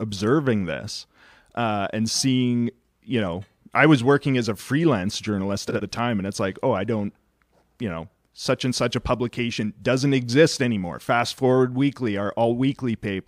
observing this uh, and seeing, you know, I was working as a freelance journalist at the time, and it's like, oh, I don't, you know, such and such a publication doesn't exist anymore. Fast Forward Weekly, our all weekly paper,